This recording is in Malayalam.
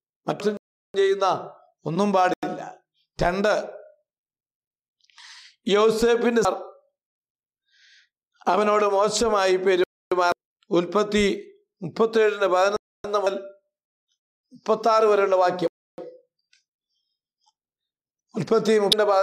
മറ്റുള്ളവന് ദോഷം ചെയ്യുന്ന ഒന്നും പാടില്ല രണ്ട് യോസേഫിൻ്റെ അവനോട് മോശമായി പെരുമാറി ഉൽപ്പത്തി മുപ്പത്തേഴിൻ്റെ പതിനൊന്ന് മുതൽ മുപ്പത്താറ് വരെയുള്ള വാക്യം ഉൽപ്പത്തി മുപ്പത്തേഴിൻ്റെ